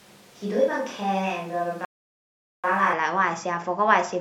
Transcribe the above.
he don't even care and blah blah blah lah like what I said I forgot what I said